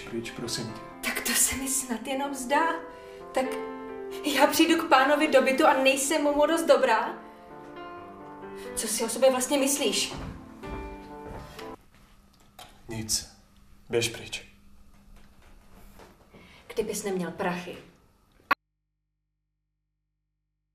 pryč, prosím tě. Tak to se mi snad jenom zdá. Tak já přijdu k pánovi do bytu a nejsem mu dost dobrá? Co si o sobě vlastně myslíš? Běž pryč. Kdybys neměl prachy,